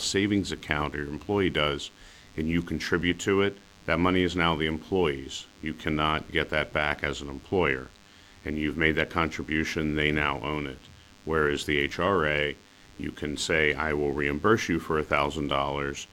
savings account, or your employee does, and you contribute to it, that money is now the employee's. You cannot get that back as an employer, and you've made that contribution. They now own it. Whereas the HRA, you can say, "I will reimburse you for a thousand dollars,"